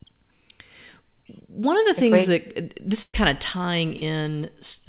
one of the things that this is kind of tying in